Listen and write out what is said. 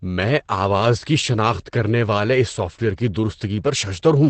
میں آواز کی شناخت کرنے والے اس سافٹ ویئر کی درستگی پر ششدر ہوں۔